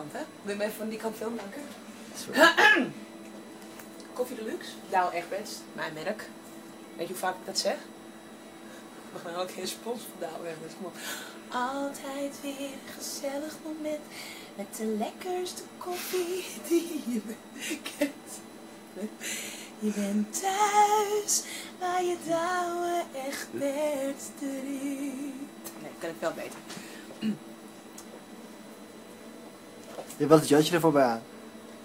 kant, hè? Wil je me even van die kant filmen, dank Koffie Deluxe, nou echt best, mijn merk. Weet je hoe vaak ik dat zeg? We gaan nou ook geen spons van Douwe Egberts, kom op. Altijd weer een gezellig moment met de lekkerste koffie die je kent. Je bent thuis waar je touwen echt bent Nee, kan ik wel beter. Je was het jasje ervoor bij aan.